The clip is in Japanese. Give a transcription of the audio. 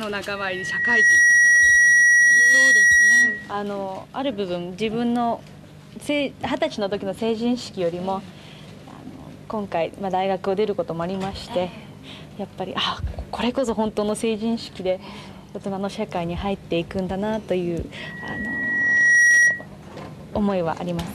仲間入り社会人、そうですね。あのある部分自分の二十歳の時の成人式よりも、あの今回まあ大学を出ることもありまして、やっぱりあこれこそ本当の成人式で大人の社会に入っていくんだなというあの思いはあります